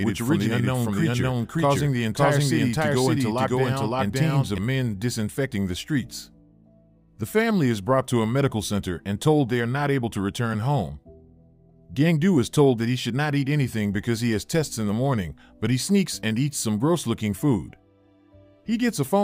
which originated from the unknown creature, causing the entire city to go into lockdown and teams of men disinfecting the streets. The family is brought to a medical center and told they are not able to return home. Gangdu is told that he should not eat anything because he has tests in the morning, but he sneaks and eats some gross-looking food. He gets a phone